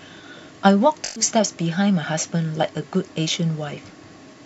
I walk steps behind my husband like a good Asian wife